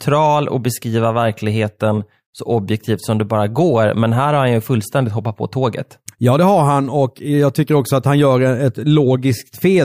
neutral och beskriva verkligheten så objektivt som det bara går. Men här har han ju fullständigt hoppat på tåget. Ja, det har han och jag tycker också att han gör ett logiskt